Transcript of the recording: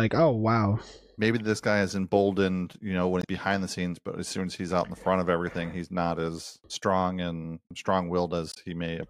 Like, oh wow. Maybe this guy is emboldened, you know, when behind the scenes, but as soon as he's out in the front of everything, he's not as strong and strong willed as he may